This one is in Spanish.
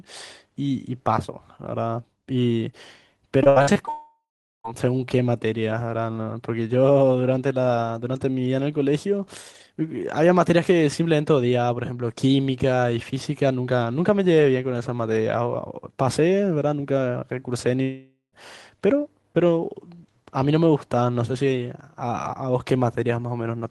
y, y paso, ¿verdad? Pero a veces según qué materias, ¿verdad? No, Porque yo durante la, durante mi vida en el colegio eh, había materias que simplemente odiaba, por ejemplo, química y física, nunca, nunca me llevé bien con esas materias. O- o- Pasé, ¿verdad? Nunca recursé ni pero, pero a mí no me gustaban, no sé si a, a vos qué materias más o menos no